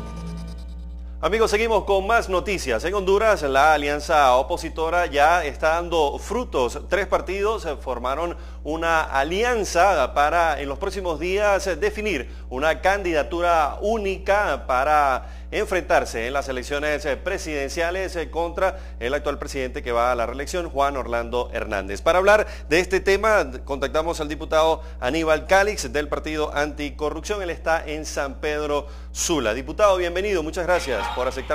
Amigos, seguimos con más noticias. En Honduras, la alianza opositora ya está dando frutos. Tres partidos formaron una alianza para en los próximos días definir una candidatura única para enfrentarse en las elecciones presidenciales contra el actual presidente que va a la reelección, Juan Orlando Hernández. Para hablar de este tema, contactamos al diputado Aníbal Cálix del Partido Anticorrupción. Él está en San Pedro Sula. Diputado, bienvenido. Muchas gracias por aceptar